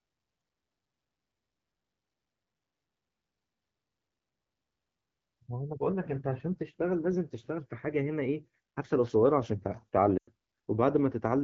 ما هو انا بقول لك انت عشان تشتغل لازم تشتغل في حاجه هنا ايه حتى لو صغيره عشان تع- تتعلم وبعد ما تتعلم